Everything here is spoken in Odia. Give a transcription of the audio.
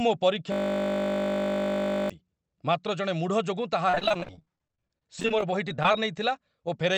ମୋ ପରୀକ୍ଷା ମାତ୍ର ଜଣେ ମୂଢ଼ ଯୋଗୁଁ ତାହା ହେଲା ନାହିଁ, ସିଏ ମୋର ବହିଟି ଧାର୍ ନେଇଥିଲା ଓ ଫେରାଇଲା